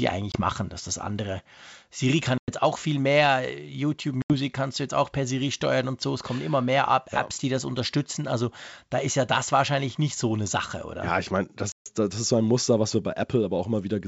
eigentlich machen, dass das andere. Siri kann jetzt auch viel mehr. YouTube Music kannst du jetzt auch per Siri steuern und so. Es kommen immer mehr App, ja. Apps, die das unterstützen. Also da ist ja das wahrscheinlich nicht so eine Sache, oder? Ja, ich meine, das, das ist so ein Muster, was wir bei Apple aber auch mal wieder